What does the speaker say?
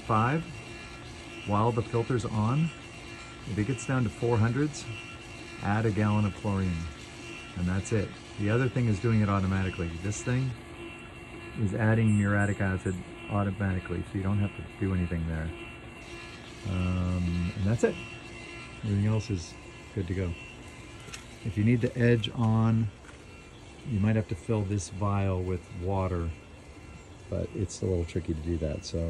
while the filter's on, if it gets down to 400s, add a gallon of chlorine, and that's it. The other thing is doing it automatically. This thing is adding muriatic acid automatically, so you don't have to do anything there. Um, and that's it. Everything else is good to go. If you need the edge on, you might have to fill this vial with water, but it's a little tricky to do that. So